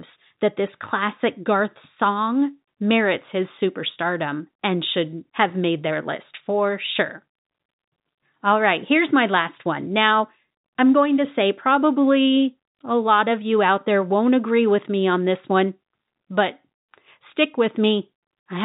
that this classic Garth song merits his superstardom and should have made their list for sure. All right, here's my last one. Now, I'm going to say probably a lot of you out there won't agree with me on this one, but stick with me. I